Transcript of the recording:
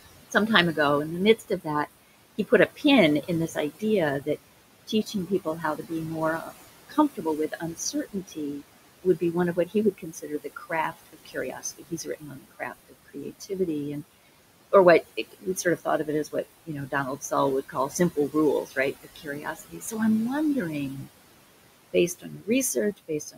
some time ago. In the midst of that, he put a pin in this idea that teaching people how to be more uh, comfortable with uncertainty would be one of what he would consider the craft of curiosity. He's written on the craft of creativity and or what we sort of thought of it as what you know Donald Sull would call simple rules, right, of curiosity. So I'm wondering, based on your research, based